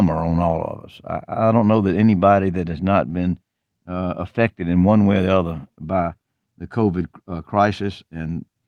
on all of us. I, I don't know that anybody that has not been uh, affected in one way or the other by the COVID uh, crisis and